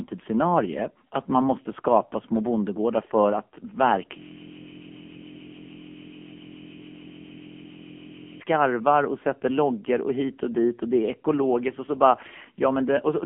framtidsscenario? Att man måste skapa små bondegårdar för att verkligen skarvar och sätter loggor och hit och dit och det är ekologiskt och så bara... Ja, men det, och så,